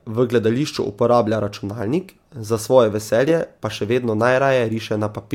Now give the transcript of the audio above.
v gledališču uporablja računalnik, za svoje veselje pa še vedno najraje riše na